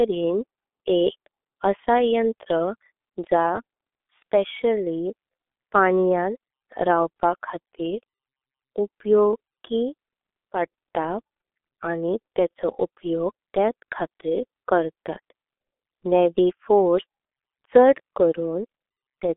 एक असा यंत्र जां स्पेशल्ली पाण्यां रावपां। खातीर उपयोग करतात नौदल फोर्स चढ नि